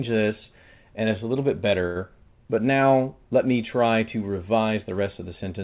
this and it's a little bit better, but now let me try to revise the rest of the sentence,